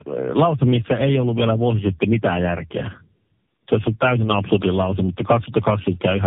lause, missä ei ollut vielä vuosi sitten mitään järkeä. Se olisi täysin absurdi lause, mutta 2020 käy ihan